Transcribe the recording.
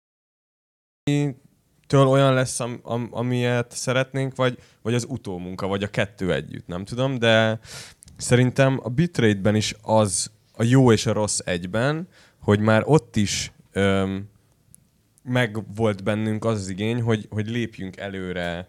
ami től olyan lesz, am, am, amilyet szeretnénk, vagy, vagy az utómunka, vagy a kettő együtt, nem tudom, de szerintem a bitrate-ben is az a jó és a rossz egyben, hogy már ott is um, meg volt bennünk az, az igény, hogy, hogy lépjünk előre